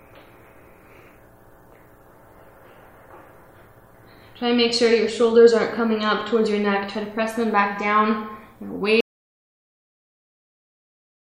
Try to make sure your shoulders aren't coming up towards your neck. Try to press them back down and away